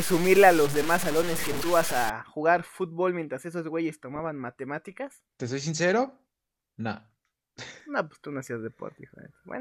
presumirle a los demás salones que tú vas a jugar fútbol mientras esos güeyes tomaban matemáticas. ¿Te soy sincero? No. No, pues tú no hacías deporte, hijo. Bueno,